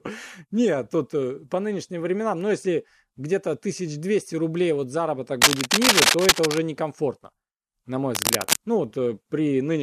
Нет, тут э, по нынешним временам, но ну, если где-то 1200 рублей вот заработок будет ниже, то это уже некомфортно, на мой взгляд. Ну вот э, при